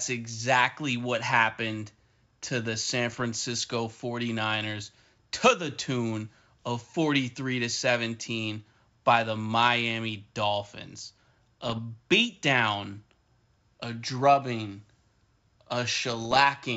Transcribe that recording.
exactly what happened to the San Francisco 49ers to the tune of 43 to 17 by the Miami Dolphins. A beatdown, a drubbing a shellacking.